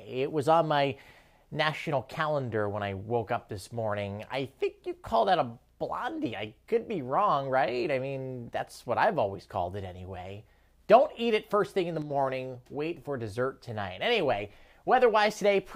It was on my national calendar when I woke up this morning. I think you call that a blondie. I could be wrong, right? I mean, that's what I've always called it anyway. Don't eat it first thing in the morning. Wait for dessert tonight. Anyway, weather-wise today, pretty